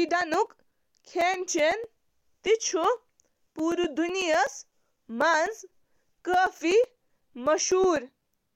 Swedish کھین ہیکو مہذب دۄدٕ مصنوعات،